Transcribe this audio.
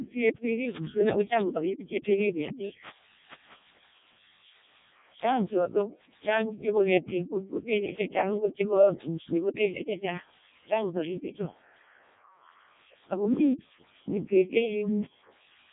tieteeche susweek ako chaang taritik che tekee ketiik, chaang chotok chaang chepo ketik ko- koteche chechaang ang'ot chepo suswek koteche chechang, chaang taritik cho, ako mii netechee iin